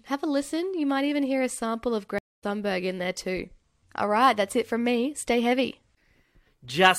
Have a listen, you might even hear a sample of Greta Thunberg in there too. All right, that's it from me. Stay heavy. Just